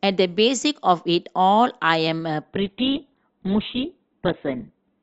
at the basic of it all I am a pretty mushy person